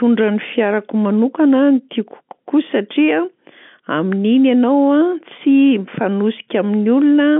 ny fiarako manokana no tiako kokoa satria amin'iny ianao a tsy mifanosika amin'ny olona